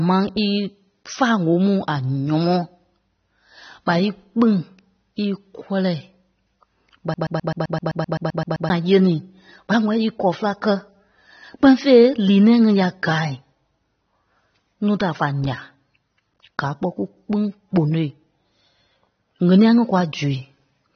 máŋ í fáa ŋ̀óo mu a nyɔ́mɔɔ, b́a í kpîŋ í kɔlɛi ɓa maa yèŋ ni ɓa ŋ̀wɛlii í kɔlɔ féla kɛ́. Kpɛ́ni fêi lii nɛ̃ɛ ŋí ya gâai núu da fa ǹya, gáa kpɔ́ kú kpîŋ kponôi. ŋ̀éniɛi ŋí kwa zui,